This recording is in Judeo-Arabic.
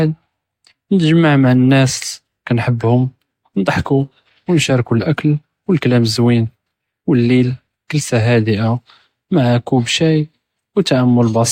נַחְמַע מَع אלנאס אללי כִּנחַבּהם, נִדְחַקּו ו נִשַארְקו אלאקל, מַע אלליל ג'לְסָה חָדֵءה מַע כּוּב שַאי ו תַעַאמּול